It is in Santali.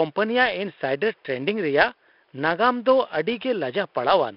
ᱠᱳᱢᱯᱟᱱᱤᱭᱟᱜ ᱤᱱᱥᱟᱭᱰᱟᱨ ᱴᱨᱮᱰᱤᱝ ᱨᱮᱭᱟᱜ ᱱᱟᱜᱟᱢ ᱫᱚ ᱟᱹᱰᱤᱜᱮ ᱞᱟᱡᱟᱯᱟᱲᱟᱣᱟᱱ